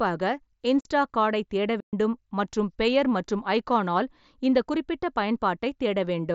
குறிப்பாக இன்ஸ்டாகாடைத் தேட வேண்டும் மற்றும் பெயர் மற்றும் ஐகானால் இந்த குறிப்பிட்ட பயன்பாட்டைத் தேட வேண்டும்.